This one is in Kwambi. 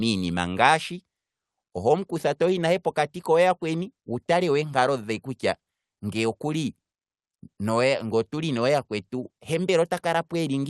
minima ngaashi, ohomukutha tohi nahe pokati kooyakweni wu tale wo eenkalo dhe kutya nge oku- nge otuli noyaakwetu he mbela ota kalapo eli